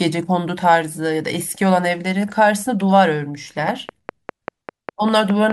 gecekondu tarzı ya da eski olan evlerin karşısına duvar örmüşler. Onlar duvarın